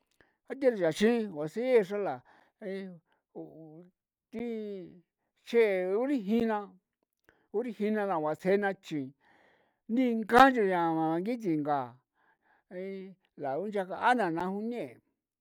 A then thaxii guasin xra la thi xe uri jina uri jina na guatsjena chi ninga nche ya bitsinga yaa unche aga'ana na june